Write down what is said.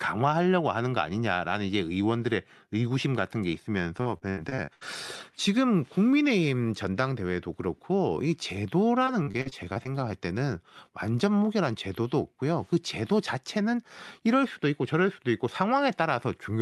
강화하려고 하는 거 아니냐라는 이제 의원들의 의구심 같은 게 있으면서 그랬는데 지금 국민의힘 전당대회도 그렇고 이 제도라는 게 제가 생각할 때는 완전 무결한 제도도 없고요. 그 제도 자체는 이럴 수도 있고 저럴 수도 있고 상황에 따라서 중요한